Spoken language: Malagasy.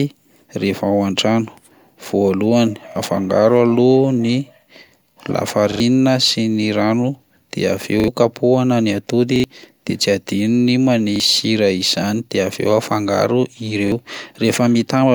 rehefa ao an-trano: voalohany afangaro aloha ny lafarinina sy ny rano, de avy eo kapohina ny atody de tsy adino ny manisy sira izany, de avy eo afangaro ireo, rehefa mitambatra